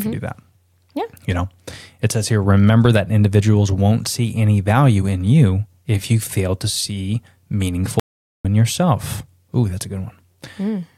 mm-hmm. you do that. Yeah. You know, it says here remember that individuals won't see any value in you if you fail to see meaningful in yourself. Ooh, that's a good one. Mm.